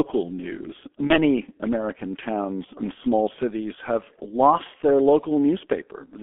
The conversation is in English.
local news. Many American towns and small cities have lost their local newspaper. There's